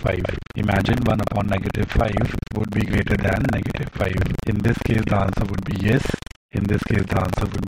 5. Imagine 1 upon negative 5 would be greater than negative 5. In this case, the answer would be yes. In this case, the answer would